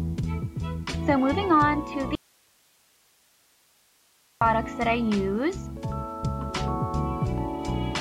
So moving on to the products that I use.